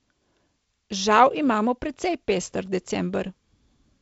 Žal imamo precej pester december.